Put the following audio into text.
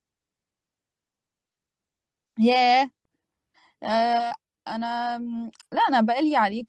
ياه آه انا م- لا انا بقالي عليه